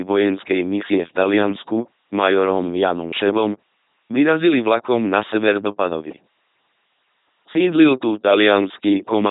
vojenskej misie v Taliansku, majorom Janom Šebom, vyrazili vlakom na sever do Padovy. Sídlil tu talianský komando